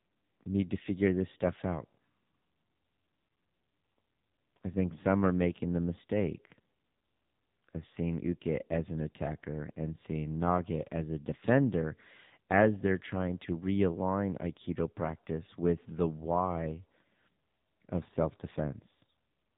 need to figure this stuff out. I think some are making the mistake of seeing Uke as an attacker and seeing Nage as a defender as they're trying to realign Aikido practice with the why of self defense